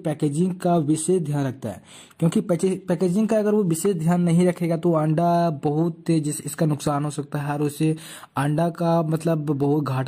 packaging का विशेष ध्यान रखता है क्योंकि पैकेजिंग का अगर वो विशेष ध्यान नहीं रखेगा तो अंडा बहुत जिस इसका नुकसान हो सकता है और उसे अंडा का मतलब बहुत घाटा